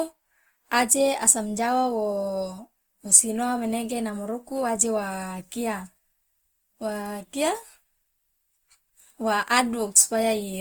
aje asam jawa wo sinoa manege namoruku aje wa kia wa kia wa aduk supaya